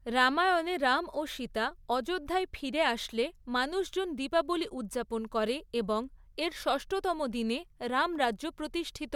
রামায়ণে, রাম ও সীতা অযোধ্যায় ফিরে আসলে মানুষজন দীপাবলি উদ্‌যাপন করে এবং এর ষষ্ঠতম দিনে রামরাজ্য প্রতিষ্ঠিত